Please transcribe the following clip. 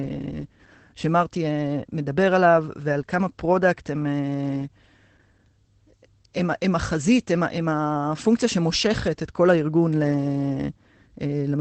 אה, שמרטי אה, מדבר עליו, ועל כמה פרודקט הם... הם, הם החזית, הם, הם הפונקציה שמושכת את כל הארגון ל, אה,